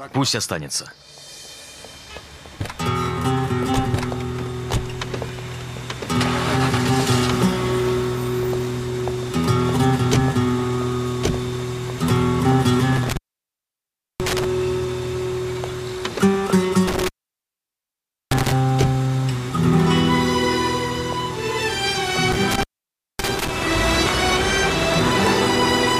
Пусть останется. Thank